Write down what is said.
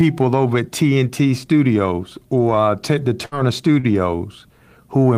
people over at TNT Studios or uh, t- the Turner Studios who